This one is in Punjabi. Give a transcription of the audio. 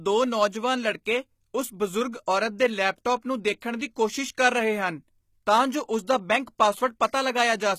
ਦੋ ਨੌਜਵਾਨ ਲੜਕੇ ਉਸ ਬਜ਼ੁਰਗ ਔਰਤ ਦੇ ਲੈਪਟਾਪ ਨੂੰ ਦੇਖਣ ਦੀ ਕੋਸ਼ਿਸ਼ ਕਰ ਰਹੇ ਹਨ ਤਾਂ ਜੋ ਉਸਦਾ ਬੈਂਕ ਪਾਸਵਰਡ ਪਤਾ ਲਗਾਇਆ ਜਾ